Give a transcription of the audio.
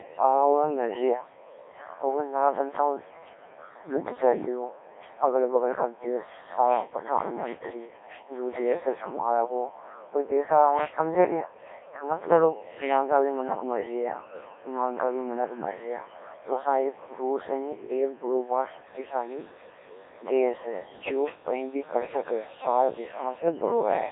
लड़र्या। नरा दन तक युद्ध चाल्यो। अगल बगल देश का प्रधानमंत्री उणे समझार्या के मत लड़ो । मनख मर्रया, तो असा रूस एक शक्तिशाली देश है।